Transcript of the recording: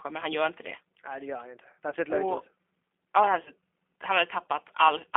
men han gör inte det. Nej det gör han ju inte. Det hade sett löjligt ut. Ja, det hade sett, han hade tappat all,